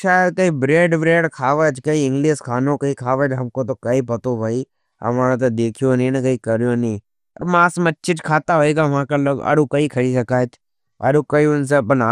शायद bread bread खवाच। English खानो खावे हमको तो क्या पता भाई। हमारा तो देखियो नी ना करियो नी। मांस मची खाता होयेगा वहाँ का लोग। उनसे आपा क्या